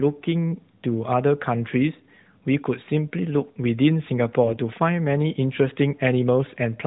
looking to other countries we could simply look within Singapore to find many interesting animals and